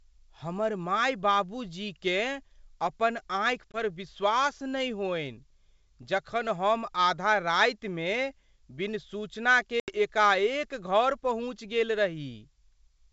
हमर माय बाबूजीकेँ अपन आँखि पर विश्वास नहि होइन जखन हम आधा रातिमे बिनु सूचनाकेँ एकाएक घर पहुँचि गेल रही।